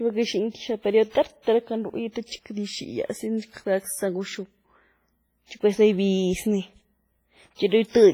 txi kixa period térte ra kan-rú gy te txi queity gyxi yazdiny za gwxgyú, txi kweza gybyz-ni, txi ru gytëdiany